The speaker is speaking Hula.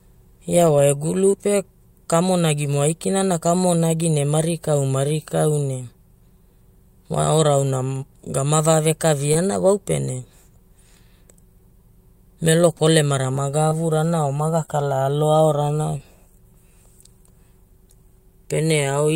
Ia wa egulu pe kamonagimo aikina na kamonagi ne marikau marikau ne wa ora auna gama va vekaviana waupene Melo kolemara maga avurana o maga kala aloaorana pene ao